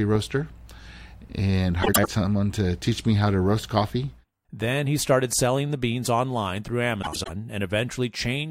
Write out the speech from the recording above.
roaster and hired someone to teach me how to roast coffee. Then he started selling the beans online through Amazon and eventually changed